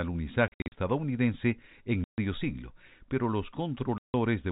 alunizaje estadounidense en medio siglo, pero los controladores de